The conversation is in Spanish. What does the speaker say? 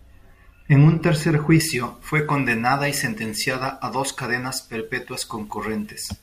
En un tercer juicio, fue condenada, y sentenciada a dos cadenas perpetuas concurrentes.